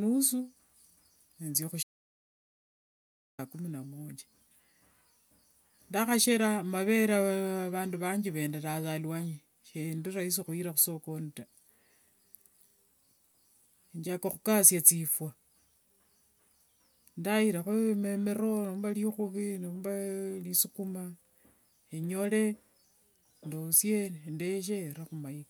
unusu enzia khushera saa kumi na moja, ndakhashera mavere vandu vanji venderanga saa khulwanyi ano, shendi raisi khwira khusokoni taa, nenjaka khukatsia thifwa, nindayirekho miro nomba rikhuvi nomba risukuma nyore ndoshie ende khumayika ere khumayika,